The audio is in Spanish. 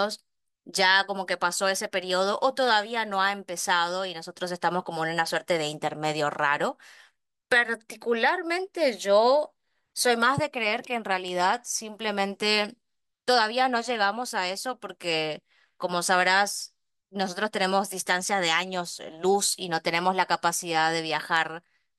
ya como que pasó ese periodo o todavía no ha empezado y nosotros estamos como en una suerte de intermedio raro. Particularmente yo soy más de creer que en realidad simplemente todavía no llegamos a eso porque, como sabrás, nosotros tenemos distancias de años luz y no tenemos la capacidad de viajar